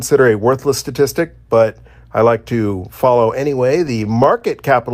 consider a worthless statistic, but I like to follow anyway. The market